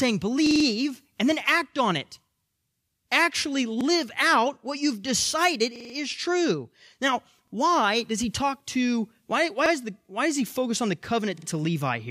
saying, believe and then act on it. Actually live out what you've decided is true. Now, why does he talk to, why, why, is the, why does he focus on the covenant to Levi here?